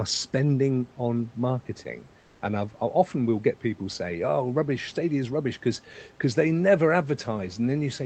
spending on marketing. And I've I often will get people say, "Oh, rubbish! Stadia is rubbish because because they never advertise." And then you say,